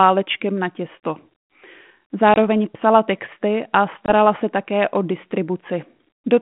válečkem na těsto. Zároveň psala texty a starala se také o distribuci. Do